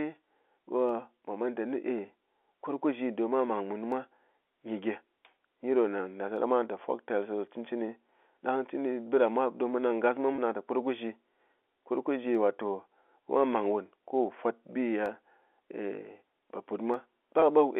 ɓe mwa man tɨné ey kurkushi don mwa mang mun mwa nyi gyi, gyi ɗo nasara mwa nang né folk tales ɗo cɨn cɨni ɗang chɨni ɓɨɗa mwa ngas mwa nang té kurkuzhi, kurkuzhi wato mwa mang wun ko wu fot biye, po put mwa pak ɓe